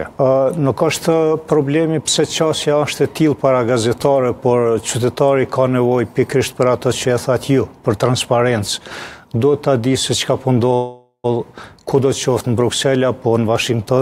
Nuk është problemi pse qasja është e tilë para gazetare, por qytetari ka nevoj pikrisht për ato që e thatë ju, për transparentës. Do të di se që ka pëndollë po ku do qoftë në Bruxella, po në Washington,